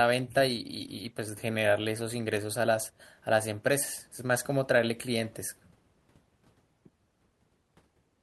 la venta y, y- y, pues generarle esos ingresos a las, a las empresas. Es más como traerle clientes.